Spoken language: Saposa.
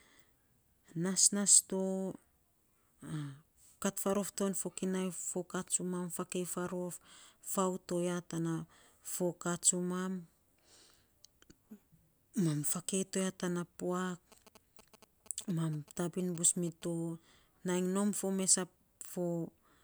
nasnas to kat faarof to fokinai fo ka tsumam. Fakei farof faa to ya, tana foka tsumam, mam fakei. Toya tana puak mam tabin bus mito, nai nom fo mes fo